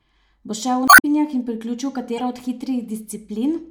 Bo šel v stopinjah in priključil katero od hitrih disciplin?